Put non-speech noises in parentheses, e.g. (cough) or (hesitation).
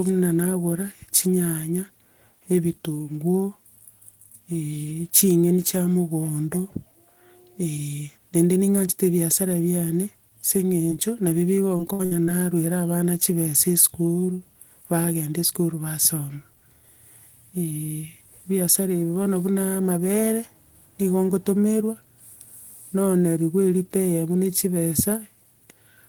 buna nagora chinyanya, ebitunguo, (hesitation) ching'eni chia mogondo, eh, naende ning'anchete ebiasara biane ase eng'encho nabi bikonkonya narwera abana chibesa esukuru, bagenda esukuru basoma, eh. Ebiasara ebi buna bono amabere, nigo nkotomerwa, naoneriwa erita eyemo na chibesa,